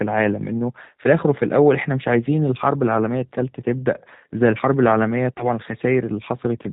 العالم انه في الاخر وفي الاول احنا مش عايزين الحرب العالميه الثالثه تبدا زي الحرب العالميه طبعا الخسائر اللي حصلت في